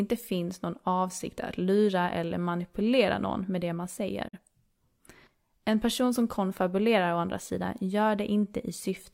inte finns någon avsikt att lura eller manipulera någon med det man säger. En person som konfabulerar å andra sidan gör det inte i syfte